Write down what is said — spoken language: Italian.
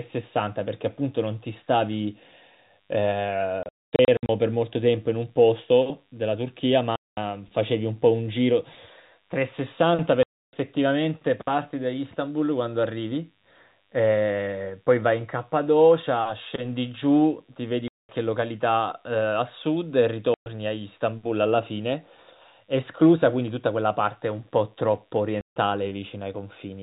360 perché appunto non ti stavi eh, fermo per molto tempo in un posto della Turchia, ma facevi un po' un giro 360 perché effettivamente parti da Istanbul quando arrivi eh, poi vai in Cappadocia, scendi giù, ti vedi qualche località eh, a sud e ritorni a Istanbul alla fine, esclusa quindi tutta quella parte un po' troppo orientale vicino ai confini,